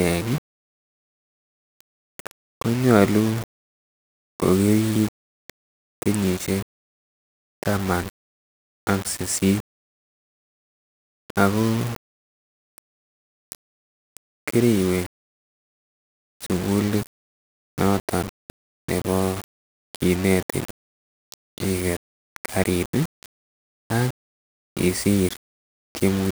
ichek ii ko nyoluu ko kiit kenyisiek taman ak sisit ako kiriwee sukulit noton nebo kinetin iget garit ii ak isir tiemutik